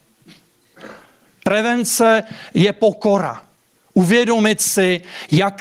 Prevence je pokora. Uvědomit si, jak